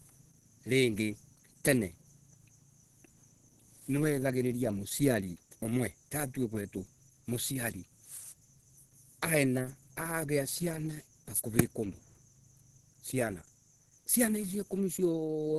Ringi tene, niwethagiriria muciari umwe, tatue gwetu, aina, aagia ciana vakuri ikumi, ciana. Ciana icio ikumi cioothe